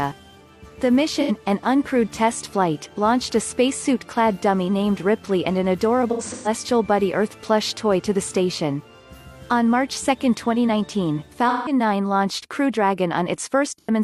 The mission, an uncrewed test flight, launched a spacesuit-clad dummy named Ripley and an adorable celestial buddy Earth plush toy to the station. On March 2, 2019, Falcon 9 launched Crew Dragon on its first